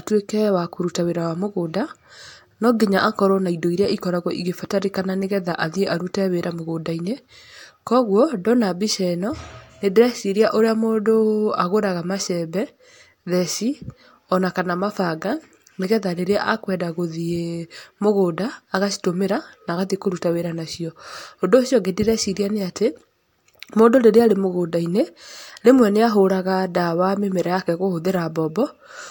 atũike wa kũrũta wĩra wa mũgũnda, no nginya akorwo na indo irĩa ikoragwo igĩbatarĩka, nĩgetha athiĩ arũte wĩra mũgũnda-inĩ. Koguo ndona mbica ĩno nĩ ndĩreciria ũrĩa mũndũ agũraga macembe, theci, ona kana mabanga, nĩgetha rĩrĩa akwenda gũthiĩ mũgũnda agacitũmĩra na agathiĩ kũrũta wĩra nacio. Ũndũ ũcio ũngĩ ndĩreciria nĩ atĩ, mũndũ rĩrĩa arĩ mũgũnda-inĩ, rĩmwe nĩ ahũraga ndawa mĩmera yake kũhũthĩra mbombo,